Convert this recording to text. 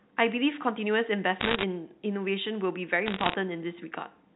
I believe continuous investment in innovation will be very important in this regard